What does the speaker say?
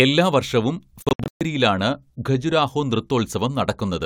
എല്ലാ വർഷവും ഫെബ്രുവരിയിലാണ് ഖജുരാഹോ നൃത്തോത്സവം നടക്കുന്നത്.